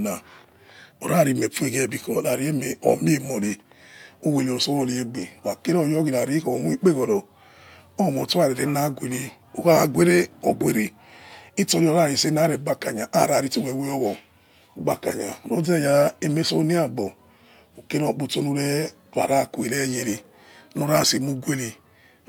na ora ri mie fie gie rari emeh omie emor reh uwere otso oregbe okha kira okirari omoi ikpegori omo sturere naguere ukha guere or guere itsori roraretse nare gbakanya araritsi wewewo gba akanya roze eyara emeh so ne wagbor ukero okpotso nu re waraque reyere ora semuguere